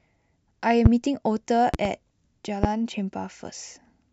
I am meeting Auther at Jalan Chempah first